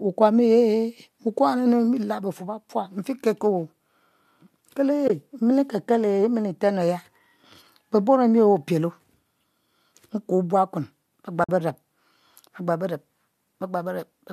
wukuo ami yae wukuo a'imilal befuor bepual mfikelkeo kele e' milikel kel e yimi ntem le ya be borro emi e' opielo nkuo buakuen begbal bereb begbel